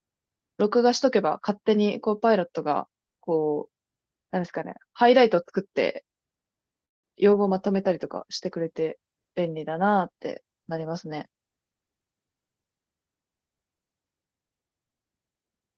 う、録画しとけば勝手に、こう、パイロットが、こう、なんですかね、ハイライトを作って、用語をまとめたりとかしてくれて、便利だなーってなりますね。